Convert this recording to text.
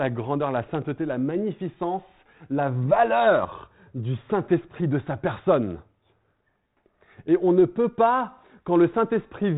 la grandeur, la sainteté, la magnificence, la valeur du Saint-Esprit, de sa personne. Et on ne peut pas, quand le Saint-Esprit